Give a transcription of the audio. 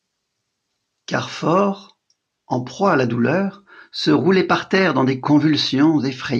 Carfor, en proie à la douleur, se roulait par terre dans des convulsions effrayantes.